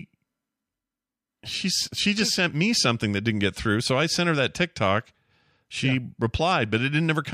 she's she just sent me something that didn't get through so i sent her that tiktok she yeah. replied but it didn't ever